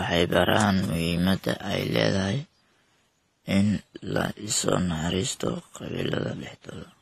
waxay baraan muhiimadda ay leedahay in la isu naxariisto qabiillada dhexdooda.